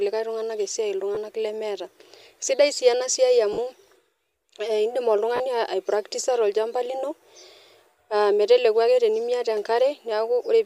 irkulie tunganak esiai , sidai si enasiai amu indim oltungani aipractisa tolchamba lino meteleku ake tenimiata enkare , niaku ore